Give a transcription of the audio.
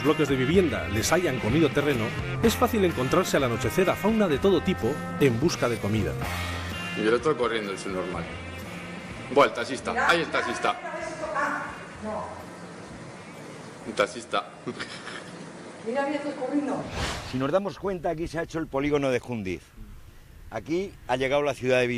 bloques de vivienda les hayan comido terreno, es fácil encontrarse al anochecer a fauna de todo tipo en busca de comida. Y el otro corriendo, es normal. Vuelta taxista, ahí el taxista. Un taxista. Mira Si nos damos cuenta, aquí se ha hecho el polígono de Jundiz. Aquí ha llegado la ciudad de